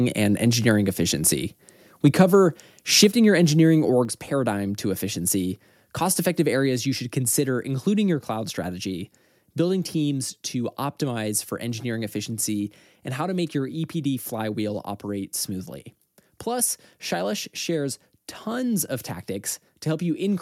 and engineering efficiency. We cover shifting your engineering org's paradigm to efficiency, cost effective areas you should consider, including your cloud strategy, building teams to optimize for engineering efficiency, and how to make your EPD flywheel operate smoothly. Plus, Shailesh shares tons of tactics to help you increase